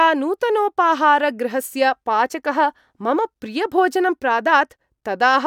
नूतनोपाहारगृहस्य पाचकः मम प्रियभोजनं प्रादात् तदाहं